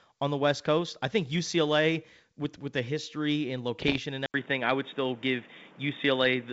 on the West Coast. I think UCLA with with the history and location and everything, I would still give UCLA the